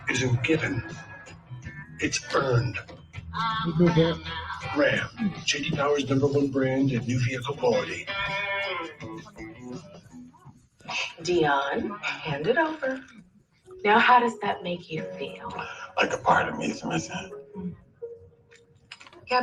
isn't given, it's earned. Ram, JD Power's number one brand in new vehicle quality. Deion, hand it over. Now, how does that make you feel? Like a part of me is missing. Mm. Gabby,